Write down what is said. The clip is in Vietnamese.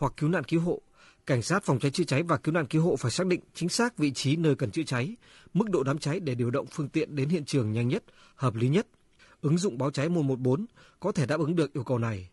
hoặc cứu nạn cứu hộ cảnh sát phòng cháy chữa cháy và cứu nạn cứu hộ phải xác định chính xác vị trí nơi cần chữa cháy mức độ đám cháy để điều động phương tiện đến hiện trường nhanh nhất hợp lý nhất ứng dụng báo cháy 114 có thể đáp ứng được yêu cầu này